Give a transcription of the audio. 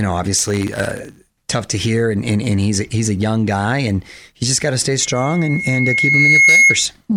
know, obviously uh, tough to hear, and, and, and he's a, he's a young guy, and he's just got to stay strong and and uh, keep him in your prayers.